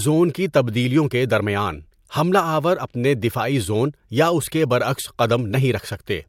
Zone کی تبدیلیوں کے درمیان، حملہ آور اپنے دفاعی زون یا اس کے برعکس قدم نہیں رکھ سکتے۔